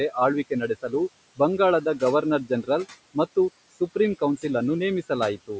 ಆಳ್ವಿಕೆ ನಡೆಸಲು ಬಂಗಾಳದ ಗವರ್ನರ್ ಜನರಲ್ ಮತ್ತು ಸುಪ್ರೀಂ ಕೌನ್ಸಿಲ್ ಅನ್ನು ನೇಮಿಸಲಾಯಿತು.